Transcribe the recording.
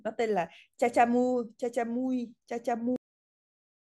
nó tên là cha cha mu cha cha mui cha cha mu